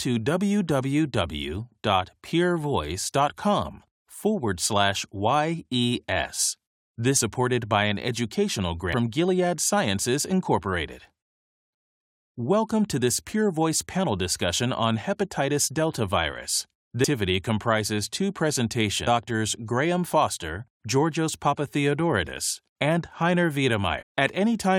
to www.peervoice.com forward slash YES. This supported by an educational grant from Gilead Sciences Incorporated. Welcome to this Peer Voice panel discussion on hepatitis delta virus. This activity comprises two presentations doctors Graham Foster, Georgios Papatheodoridis, and Heiner Wiedemeyer. At any time